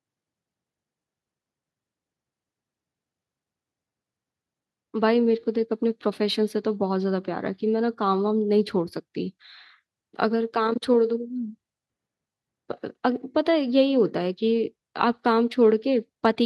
भाई मेरे को देख अपने प्रोफेशन से तो बहुत ज्यादा प्यार है कि मैं ना काम वाम नहीं छोड़ सकती अगर काम छोड़ दूँ पता है यही होता है कि आप काम छोड़ के पति